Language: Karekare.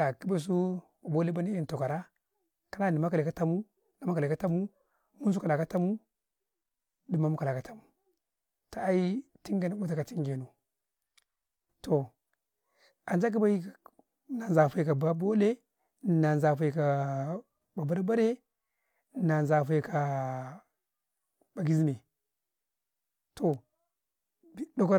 da ka ka besu bole ba in ka takawara, kana Nnima kale katam mu mum ma mu kale ka to su, toh ai tin ge nau ita kau tin ge nau, toh ancai ka bay, nan zufa 'ye ka babolee, nazafe kaa babar-bare, nan zafe kaa bagizimai, toh ɗa kwarau